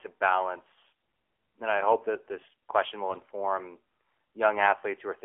to balance? And I hope that this question will inform young athletes who are